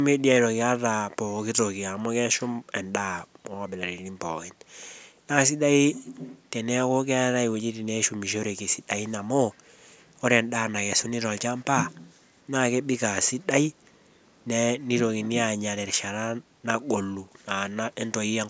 dii pooki toki edaa onkabilaritin pooki, naa kisidai teneeku keetae iwejitin neshumishoreki amu ore edaa naikesuni tolchamba naa kemik aasidai, nitokini anya terishata nagolu etoyio